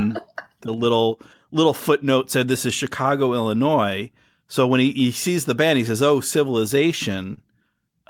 the little little footnote said this is Chicago, Illinois. So when he, he sees the band, he says, "Oh, civilization."